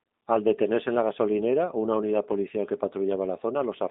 Al detenerse en la gasolinera, una unidad policial que patrullaba la zona los